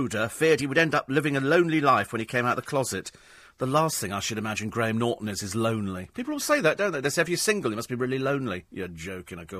Rhoda, feared he would end up living a lonely life when he came out of the closet. The last thing I should imagine Graham Norton is is lonely. People all say that, don't they? They say if you're single, you must be really lonely. You're joking, of